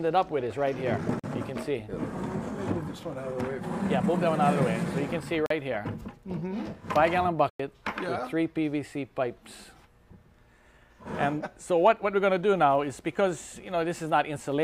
ended up with is right here. You can see. Yeah, move this one out of the way. Yeah, move that one out of the way. So you can see right here. Mm -hmm. Five gallon bucket yeah. with three PVC pipes. And so what, what we're going to do now is because, you know, this is not insulated,